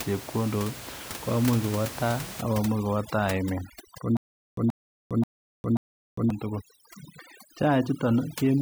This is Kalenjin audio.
chepkondok akomuuch kobwa tai ak kobwaa tai emet kaan tugul, chaik chutoon